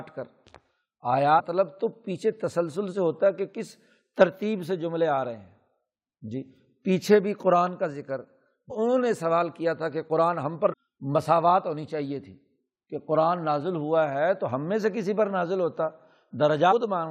کر آیات مطلب تو پیچھے تسلسل سے ہوتا ہے کہ کس ترتیب سے جملے آ رہے ہیں جی پیچھے بھی قرآن کا ذکر انہوں نے سوال کیا تھا کہ قرآن ہم پر مساوات ہونی چاہیے تھی کہ قرآن نازل ہوا ہے تو ہم میں سے کسی پر نازل ہوتا درجات خود مان